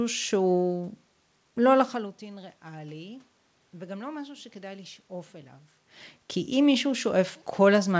שהוא לא לחלוטין ריאלי, וגם לא משהו שכדאי לשאוף אליו. כי אם מישהו שואף כל הזמן